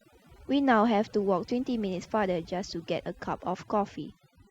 we now have to walk twenty minutes farther just to get a cup of coffee